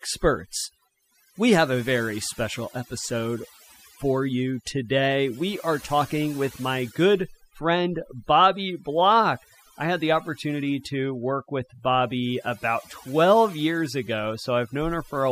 experts. We have a very special episode for you today. We are talking with my good friend Bobbi Block. I had the opportunity to work with Bobbi about 12 years ago, so I've known her for a